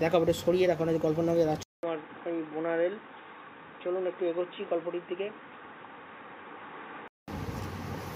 দেখাবটে সরিয়ে রাখা যে গল্পের নামে রাজকুমার এই বোনারেল চলুন একটু এগোচ্ছি গল্পটির দিকে